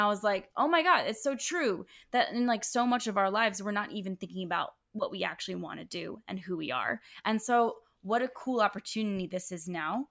I was like, oh my God, it's so true that in like so much of our lives, we're not even thinking about what we actually want to do and who we are. And so, what a cool opportunity this is now